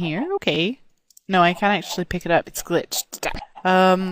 here. Okay. No, I can't actually pick it up. It's glitched. Damn Um,